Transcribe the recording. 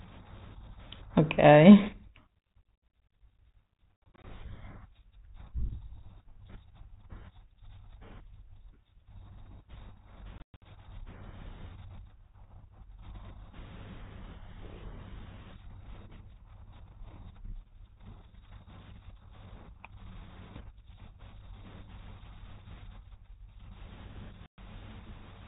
Ok.